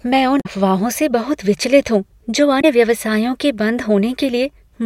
मैं उन अफवाहों से बहुत विचलित हूँ जो अन्य व्यवसायों के बंद होने के लिए